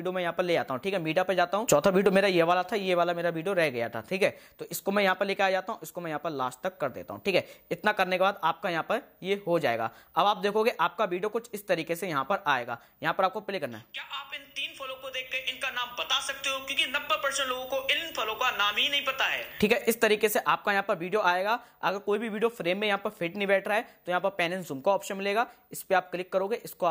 video मैं यहाँ पर ले आता हूँ ठीक है मीडिया पर जाता हूँ चौथा वीडियो मेरा ये वाला था ये वाला मेरा वीडियो रह गया था ठीक है तो इसको मैं यहाँ पर लेकर आ जाता हूँ इसको मैं यहाँ पर लास्ट तक कर देता हूँ ठीक है इतना करने के बाद आपका यहाँ पर ये हो जाएगा अब आप देखोगे आपका वीडियो कुछ इस तरीके से यहाँ पर आएगा यहाँ पर आपको प्ले करना है क्या आप इन तीन फलों को देख के इनका नाम बता सकते हो क्योंकि नब्बे परसेंट लोगों को इन फलों का नाम ही नहीं पता है ठीक है इस तरीके से आपका यहाँ पर वीडियो आएगा अगर कोई भी वीडियो फ्रेम में यहाँ पर फिट नहीं बैठ रहा है तो यहाँ पर पेन एंड जूम का ऑप्शन मिलेगा इस पर आप क्लिक करोगे इसको